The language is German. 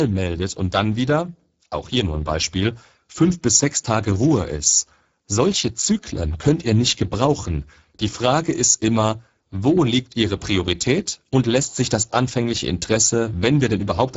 meldet und dann wieder, auch hier nur ein Beispiel, fünf bis sechs Tage Ruhe ist. Solche Zyklen könnt ihr nicht gebrauchen. Die Frage ist immer, wo liegt Ihre Priorität und lässt sich das anfängliche Interesse, wenn wir denn überhaupt